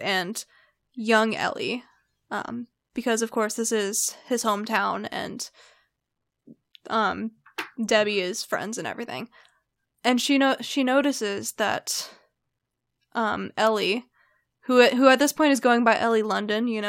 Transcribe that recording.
and young Ellie, um, because of course this is his hometown, and um, Debbie is friends and everything. And she no she notices that um, Ellie who who at this point is going by Ellie London, you